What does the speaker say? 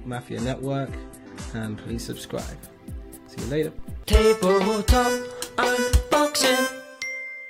Mafia Network, and please subscribe. See you later. Tabletop Unboxing.